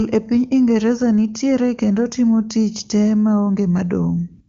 e piny ingereza nitiere kendo timo tich tee maonge madong'